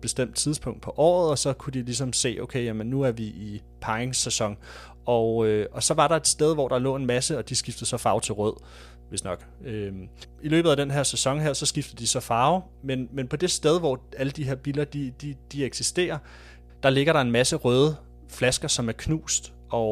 bestemt tidspunkt på året, og så kunne de ligesom se, okay, jamen nu er vi i paringssæson. Og, øh, og så var der et sted, hvor der lå en masse, og de skiftede så farve til rød hvis nok. Øhm, I løbet af den her sæson her, så skifter de så farve, men, men på det sted, hvor alle de her biller, de, de, de eksisterer, der ligger der en masse røde flasker, som er knust, og